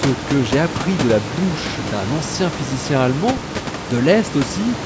que j'ai appris de la bouche d'un ancien physicien allemand, de l'Est aussi,